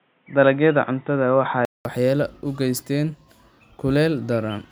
Dalagyada cuntada waxaa waxyeello u geysta kulayl daran.